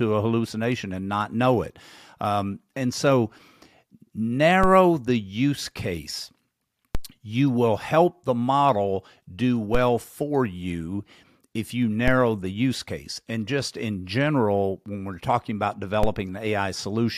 a hallucination and not know it. Um, and so, narrow the use case. You will help the model do well for you if you narrow the use case. And just in general, when we're talking about developing the AI solution,